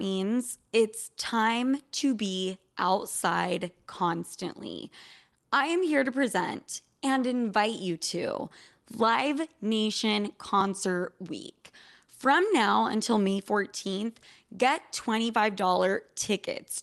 means? It's time to be outside constantly. I am here to present and invite you to Live Nation Concert Week. From now until May 14th, get $25 tickets